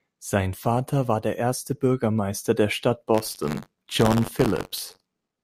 Sein Vater war der erste Bürgermeister der Stadt Boston, John Phillips.